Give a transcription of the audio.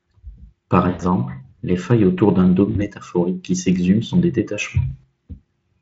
Par exemple, les failles autour d'un dôme métamorphique qui s'exhume sont des détachements.